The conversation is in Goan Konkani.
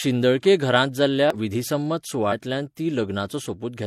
शिंदळके घरांत जाल्ल्या विधिसम्मत सुवाळ्यांतल्यान तीं लग्नाचो सोपूत